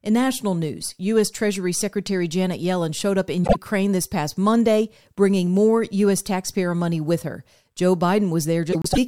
In national news, U.S. Treasury Secretary Janet Yellen showed up in Ukraine this past Monday, bringing more U.S. taxpayer money with her. Joe Biden was there just a week